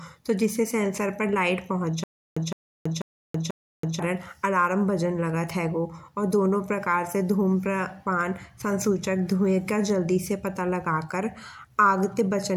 तो जिससे सेंसर पे लाइट पहुंच कारण अलार्म बजाय लागत हैगो। और दोनों प्रकार से धूम्रपान संदूचक धुए का जल्दी से पता लगाकर आग ते बचान